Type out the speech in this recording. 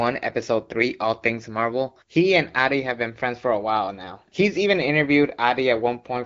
one, episode three, All Things Marvel. He and Adi have been friends for a while now. He's even interviewed Adi at one point